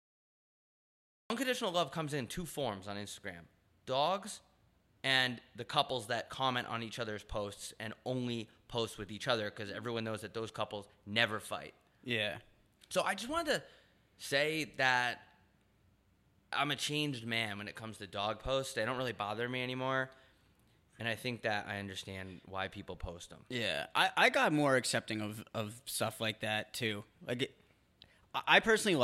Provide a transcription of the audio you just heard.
unconditional love comes in two forms on Instagram dogs and the couples that comment on each other's posts and only post with each other because everyone knows that those couples never fight. Yeah. So I just wanted to say that I'm a changed man when it comes to dog posts. They don't really bother me anymore. And I think that I understand why people post them. Yeah, I, I got more accepting of, of stuff like that too. Like, it, I personally